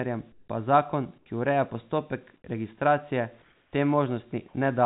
pa zakon, ki ureja postopek registracije, te možnosti ne